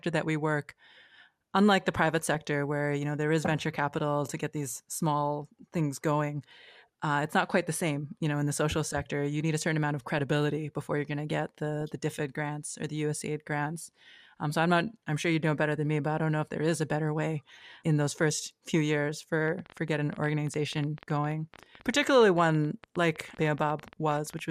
that we work, unlike the private sector where you know there is venture capital to get these small things going uh, it's not quite the same. You know, in the social sector, you need a certain amount of credibility before you're going to get the the DFID grants or the USAID grants. Um, so I'm not. I'm sure you know better than me, but I don't know if there is a better way in those first few years for for getting an organization going, particularly one like Baobab was, which